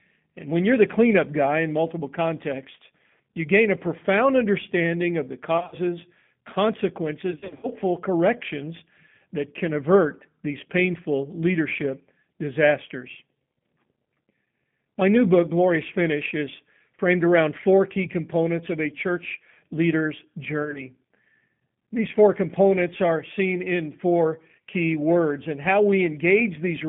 And when you're the cleanup guy in multiple contexts, you gain a profound understanding of the causes consequences and hopeful corrections that can avert these painful leadership disasters. My new book, Glorious Finish, is framed around four key components of a church leader's journey. These four components are seen in four key words, and how we engage these